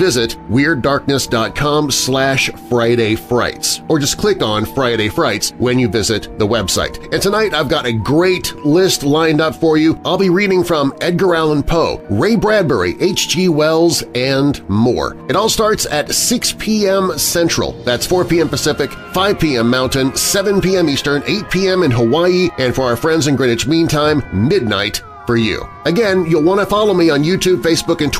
visit weirddarkness.com slash Friday Frights, or just click on Friday Frights when you visit the website website. And tonight I've got a great list lined up for you. I'll be reading from Edgar Allan Poe, Ray Bradbury, H.G. Wells, and more. It all starts at 6 p.m. Central. That's 4 p.m. Pacific, 5 p.m. Mountain, 7 p.m. Eastern, 8 p.m. in Hawaii, and for our friends in Greenwich Mean Time, midnight for you. Again, you'll want to follow me on YouTube, Facebook, and